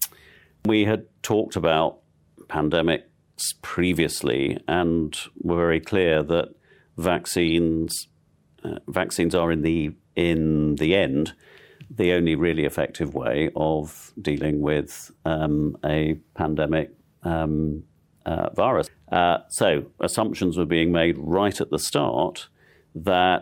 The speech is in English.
We had talked about pandemics previously and were very clear that vaccines uh, vaccines are in the in the end the only really effective way of dealing with um, a pandemic um, uh, virus. Uh, so, assumptions were being made right at the start that